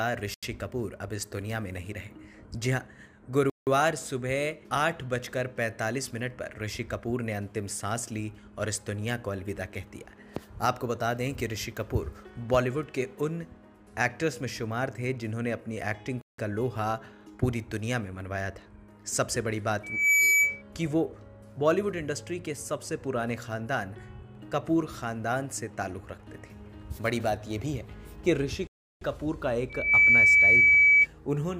ऋषि कपूर अब इस दुनिया में नहीं रहे जी हाँ गुरुवार सुबह आठ बजकर पैंतालीस मिनट पर ऋषि कपूर ने अंतिम सांस ली और इस दुनिया को अलविदा कह दिया आपको बता दें कि ऋषि कपूर बॉलीवुड के उन एक्टर्स में शुमार थे जिन्होंने अपनी एक्टिंग का लोहा पूरी दुनिया में मनवाया था सबसे बड़ी बात ये कि वो बॉलीवुड इंडस्ट्री के सबसे पुराने ख़ानदान कपूर ख़ानदान से ताल्लुक़ रखते थे बड़ी बात ये भी है कि ऋषि कपूर का एक अपना स्टाइल था उन्होंने